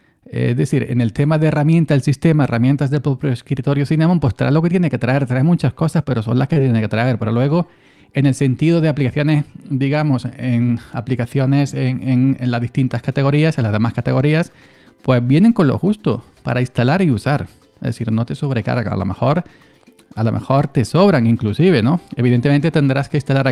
Eh, es decir, en el tema de herramienta del sistema, herramientas del propio escritorio Cinnamon, pues trae lo que tiene que traer, trae muchas cosas, pero son las que tiene que traer. Pero luego, en el sentido de aplicaciones, digamos, en aplicaciones en, en las distintas categorías, en las demás categorías, pues vienen con lo justo para instalar y usar. Es decir, no te sobrecarga. A lo mejor a lo mejor te sobran inclusive, ¿no? Evidentemente tendrás que instalar